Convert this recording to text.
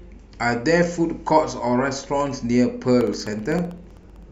Are There Food Courts Or restaurants near Pearl Centre